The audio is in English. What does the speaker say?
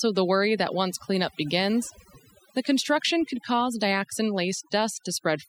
the worry that once cleanup begins, the construction could cause dioxin laced dust to spread